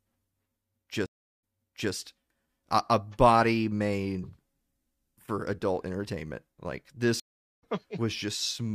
just a, a body made for adult entertainment. Like this was just